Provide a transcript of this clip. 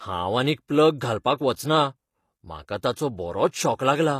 हांव आनीक प्लग घालपाक वचना, म्हाका ताचो बरोच शॉक लागलां.